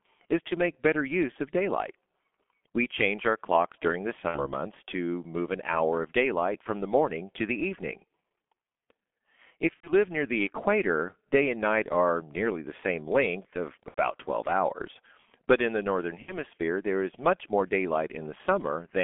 is to make better use of daylight. We change our clocks during the summer months to move an hour of daylight from the morning to the evening. If live near the equator, day and night are nearly the same length of about 12 hours but in the Northern Hemisphere, there is much more daylight in the summer